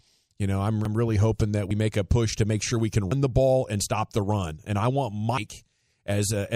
you know, I'm I'm really hoping that we make a push to make sure we can run the ball and stop the run. And I want Mike as a,